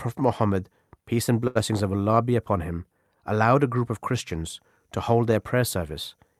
Prophet Muhammad, peace and blessings of Allah be upon him, allowed a group of Christians to hold their prayer service